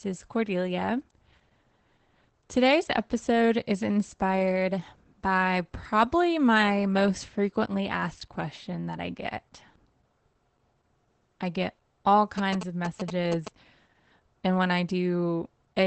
is Cordelia. Today's episode is inspired by probably my most frequently asked question that I get. I get all kinds of messages, and when I do